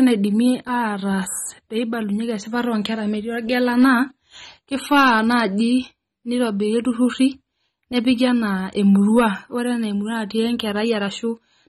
naidimi ataas peibalunyeki esipata onkera metii orgela naa, kifaa naji nitobiri ilturrurri nepiki enaa emurua. Ore enaa emurua natii enkerai arashu